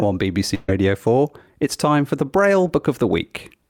on BBC Radio 4, it's time for the Braille Book of the Week.